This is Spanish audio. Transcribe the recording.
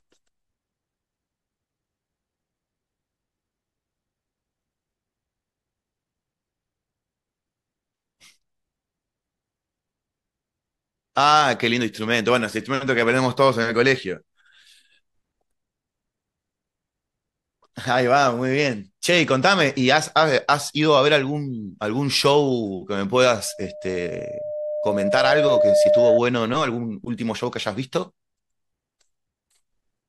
Ah, qué lindo instrumento. Bueno, ese instrumento que aprendemos todos en el colegio. Ahí va, muy bien. Che, y contame, ¿y has, has- has ido a ver algún, algún show que me puedas este, comentar algo que si estuvo bueno o no? ¿Algún último show que hayas visto?